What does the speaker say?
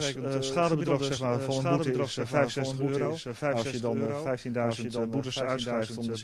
uitgerekend uh, gemiddelde eh, schadebedrag zeg maar, van een boete is 65 euro. Nou, als je dan 15.000 boetes uitschrijft, dan zit